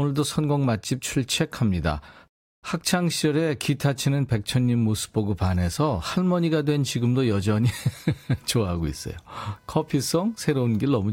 오늘도 선곡 맛집 출첵합니다. 학창 시절에 기타 치는 백천님 모습 보고 반해서 할머니가 된 지금도 여전히 좋아하고 있어요. 커피송 새로운 길 너무